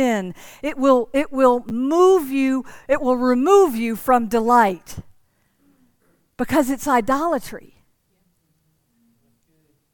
sin, it will, it will move you, it will remove you from delight because it's idolatry.